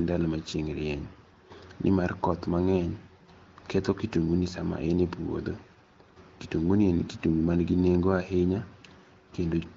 ndalo ma chieng' rieny. Nimar koth mang'eny ketho kitungu ni sama en e puodho. Kitungu ni en kitungu man gi nengo ahinya. Kendo